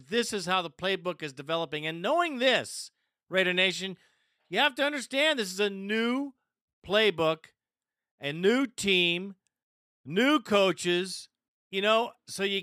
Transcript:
this is how the playbook is developing. And knowing this, Raider Nation, you have to understand this is a new playbook, a new team, new coaches, you know, so you